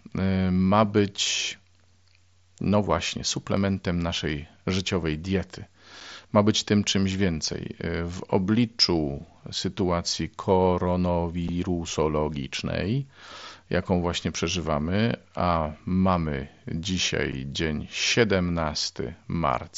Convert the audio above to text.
y, ma być, no właśnie, suplementem naszej życiowej diety. Ma być tym czymś więcej. Y, w obliczu sytuacji koronawirusologicznej, jaką właśnie przeżywamy, a mamy dzisiaj dzień 17 marca